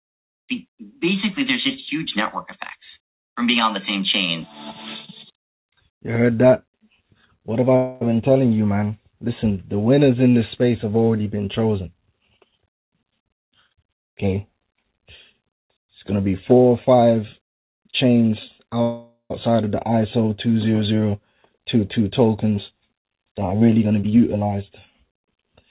basically there's just huge network effects from being on the same chain. You heard that? What have I been telling you, man? Listen, the winners in this space have already been chosen. Okay. It's going to be four or five chains outside of the ISO 20022 tokens that are really going to be utilized